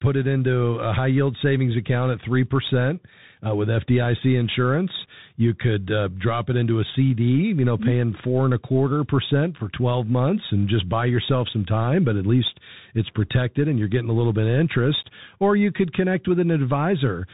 put it into a high yield savings account at 3% uh, with FDIC insurance. You could uh, drop it into a CD, you know, mm-hmm. paying four and a quarter percent for 12 months and just buy yourself some time, but at least it's protected and you're getting a little bit of interest. Or you could connect with an advisor